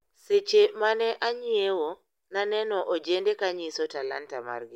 Seche mane anyiewo naneno ojende kanyiso talanta margi.